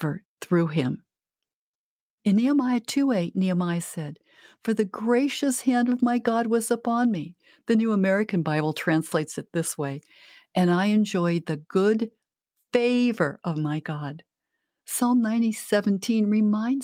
through him. In Nehemiah two eight, Nehemiah said, "For the gracious hand of my God was upon me." The New American Bible translates it this way, "And I enjoyed the good favor of my God." Psalm 90:17 reminds